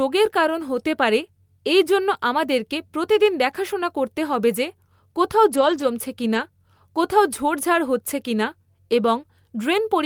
রোগের কারণ হতে পারে এইজন্য আমাদেরকে প্রতিদিন দেখাশোনা করতে হবে যে কোথাও জল জমছে কিনা কোথাও ঝোড় ঝাড় হচ্ছে কিনা এবং ড্রেন